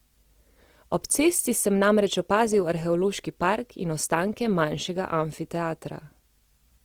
Ob cesti sem namreč opazil arheološki park in ostanke manjšega amfiteatra.